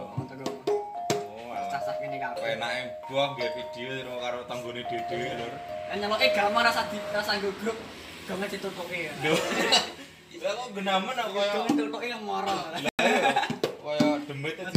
Cacah kene kabeh. Enak e buang nggih video karo tanggone dhewe, Lur. Nyeloke gambar rasa di rasa nggo grup. Gambar ditutupi. kok genamen aku ya. Ditutupi moro. Lah kaya demit iki